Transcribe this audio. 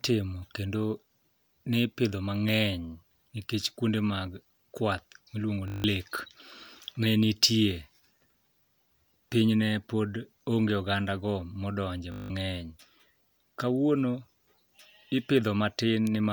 nitimo kendo nipidho mang'eny nikech kuonde mag kwath miluongo lek ne nitie, piny ne pod onge ogandago modonje mang'eny. Kawuono ipidho matin nimar